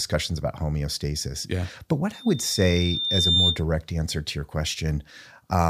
discussions about homeostasis. Yeah. But what I would say as a more direct answer to your question